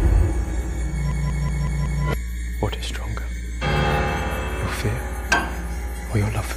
What is stronger? Your fear or your love for